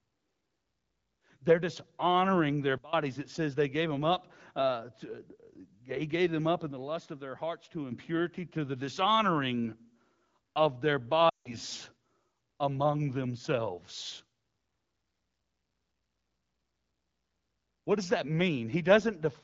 They're dishonoring their bodies. It says they gave them up. Uh, to, they gave them up in the lust of their hearts to impurity, to the dishonoring of their bodies among themselves. What does that mean? He doesn't